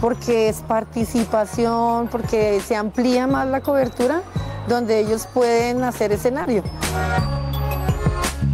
porque es participación, porque se amplía más la cobertura donde ellos pueden hacer escenario.